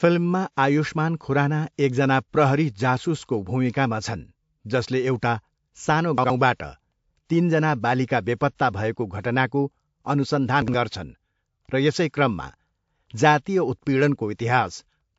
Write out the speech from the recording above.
फिल्ममा आयुष्मान खुराना एकजना प्रहरी जासुसको भूमिकामा छन् जसले एउटा सानो गाउँबाट तिनजना बालिका बेपत्ता भएको घटनाको अनुसन्धान गर्छन् र यसै क्रममा जातीय उत्पीडनको इतिहास